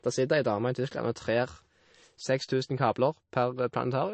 Der sitter ei dame i Tyskland og trer seks tusen kabler per planetarium.